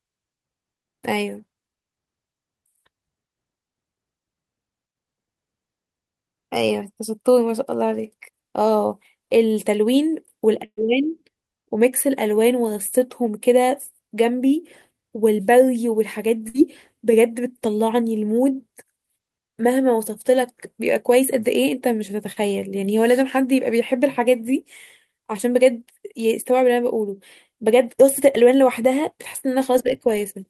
ايوه ايوه أنت شطور ما شاء الله عليك اه التلوين والالوان وميكس الالوان ورصتهم كده جنبي والبري والحاجات دي بجد بتطلعني المود مهما وصفت لك بيبقى كويس قد ايه انت مش هتتخيل يعني هو لازم حد يبقى بيحب الحاجات دي عشان بجد يستوعب اللي انا بقوله بجد قصة الالوان لوحدها بتحس ان انا خلاص بقيت كويسة